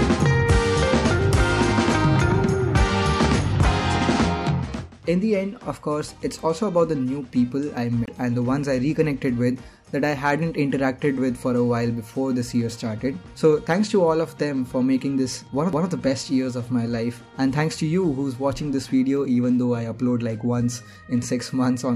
In the end, of course, it's also about the new people I met and the ones I reconnected with that I hadn't interacted with for a while before this year started. So, thanks to all of them for making this one of the best years of my life, and thanks to you who's watching this video, even though I upload like once in six months on